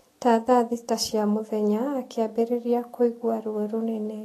Ta thaa thita cia mũthenya, akĩambĩrĩria kũigua ruo rũnene